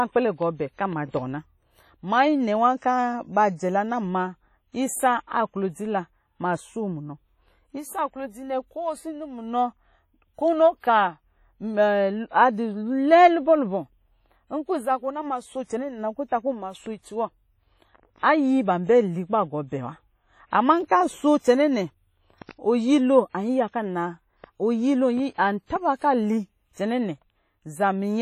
kan kpɛlɛ gɔ bɛ kan ma dɔ na mayi nɛ nwa kaa bajɛ la na ma isaa aklodzi la ma so munɔ isa aklodzi nɛ ko si ni munɔ adi lɛ libɔ libɔ nkiza kɔna maso cɛnɛ na kɔ ta kɔ ɔniraso itsi w ayi ban bɛ gubɛ wa, amman nkaso cɛnɛ, oyilo an yiya ka na, oyilo an ta baka licɛnɛ zaminyɛ